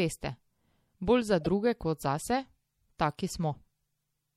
veste, bolj za druge kot zase, taki smo.